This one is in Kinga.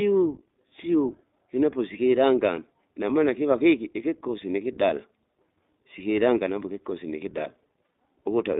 syu syu lino apo sikilangana, inamaana kiva kiki ikikosi nikidale, sikilangana apo ikikosi nikida, ukuta